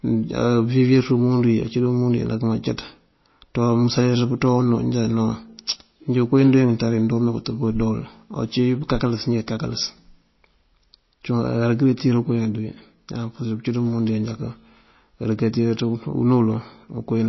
awibërir ţí umundu wí ací dí umundu wí anakëma caţ musalir pënţúwa unú nënjá noŋ njí koowí undook nţari njoomee kawët pëndoo wul. Ocí pënkakalës njí kakalës cíwun arëgëretir koowí nandoo wí. Ñaan purirëţ pëncí dí umundu wí ajáka rëgëretirëţ unú uloŋ koowí